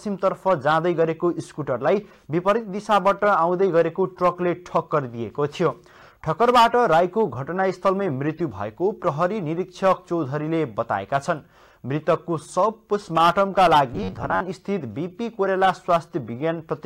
पश्चिमतर्फ जाँदै गरेको स्कुटरलाई विपरीत दिशाबाट आउँदै गरेको ट्रकले ठक्कर दिएको थियो ठक्करबाट राईको घटनास्थलमै मृत्यु भएको प्रहरी निरीक्षक चौधरीले बताएका छन् मृतकको सब पोस्टमार्टमका लागि धरानस्थित बिपी कोरेला स्वास्थ्य विज्ञान